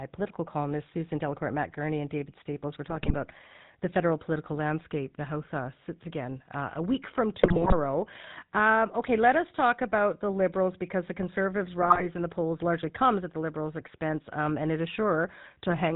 political columnist Susan Delacourt, Matt Gurney, and David Staples. We're talking about the federal political landscape. The House uh, sits again uh, a week from tomorrow. Um, okay, let us talk about the Liberals because the Conservatives' rise in the polls largely comes at the Liberals' expense, um, and it is sure to hang